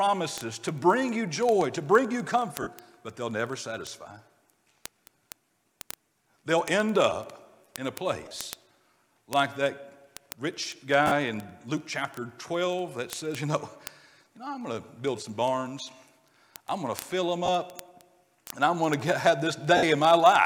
promises to bring you joy, to bring you comfort, but they'll never satisfy. They'll end up in a place like that rich guy in Luke chapter 12 that says, you know, you know, I'm going to build some barns. I'm going to fill them up. And I'm going to have this day in my life